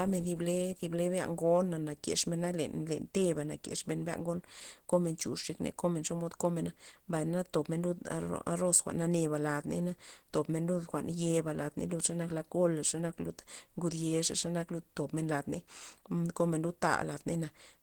jwa'men thib le thi ble be'a ngona na kexmena len te'bana na kexmena be'a ngon komen chux yekney komen le xomod komena mbay na tobmena lud arroz jwa'n nane'ba ladney na tobmen lud jwa'n yeba lad ney lud xanak la kol xa nak lud mgud yexa xa nak lud tob ney lad ney am komen lud ta lad net